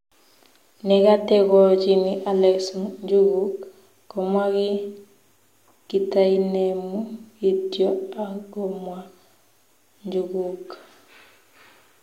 Negategochini Alex njuguk komwa kiy, katainemu kityo agomwa"njukuk"